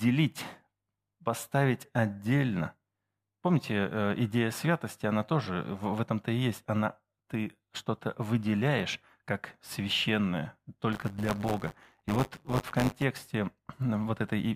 отделить, поставить отдельно. Помните, э, идея святости, она тоже в этом-то и есть. Она, ты что-то выделяешь как священное, только для Бога. И вот, вот в контексте вот этой